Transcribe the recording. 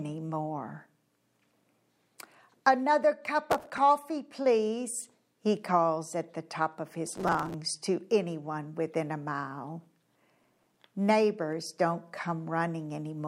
anymore. Another cup of coffee, please, he calls at the top of his lungs to anyone within a mile. Neighbors don't come running